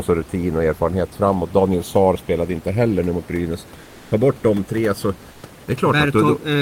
och rutin och erfarenhet framåt. Daniel Saar spelade inte heller nu mot Brynäs. Ta bort de tre så det är klart Bertov, att då, då, eh,